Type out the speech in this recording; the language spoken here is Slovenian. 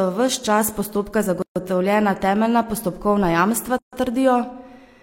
ves čas postopka zagotovljena temeljna postopkovna jamstva, trdijo.